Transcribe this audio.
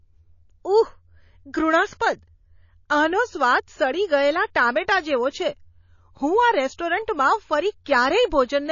ઉહ! ઘૃણાસ્પદ! આનો સ્વાદ સડી ગયેલા ટામેટાં જેવો છે, હું આ રેસ્ટોરન્ટમાં ફરી ક્યારેય ભોજન